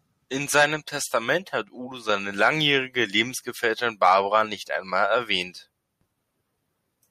In seinem Testament hat Udo seine langjährige Lebensgefährtin Barbara nicht einmal erwähnt.